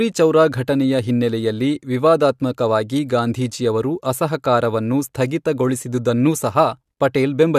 ಚೌರಾ ಘಟನೆಯ ಹಿನ್ನೆಲೆಯಲ್ಲಿ ವಿವಾದಾತ್ಮಕವಾಗಿ ಗಾಂಧೀಜಿಯವರು ಅಸಹಕಾರವನ್ನು ಸ್ಥಗಿತಗೊಳಿಸಿದುದನ್ನೂ ಸಹ ಪಟೇಲ್